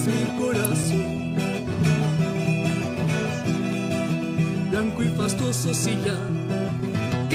Silla,